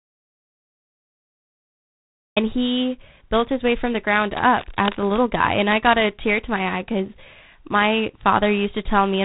and he built his way from the ground up as a little guy. And I got a tear to my eye because my father used to tell me and